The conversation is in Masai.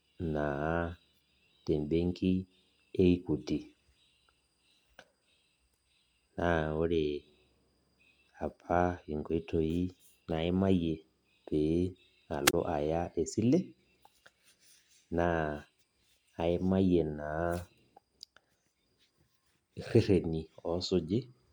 naa tebenki e Equity. Naa ore apa inkoitoi naimayie pee alo aya esile, naa aimayie naa irrerreni osuji